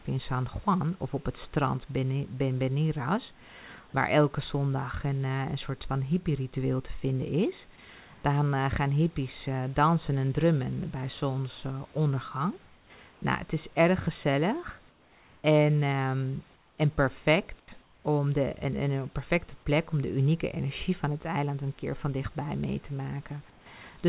in San Juan of op het strand Benbeniras, waar elke zondag een, eh, een soort van hippie-ritueel te vinden is. Dan eh, gaan hippies dansen en drummen bij zonsondergang. Nou, het is erg gezellig en, ehm, en perfect om de, en, een perfecte plek om de unieke energie van het eiland een keer van dichtbij mee te maken. Dus